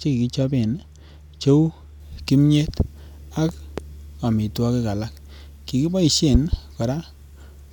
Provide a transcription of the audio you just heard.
chekechopen cheu imiet akoamitwagik alak akobaishen